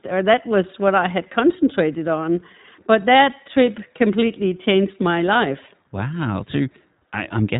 or that was what I had concentrated on. But that trip completely changed my life. Wow. So I, am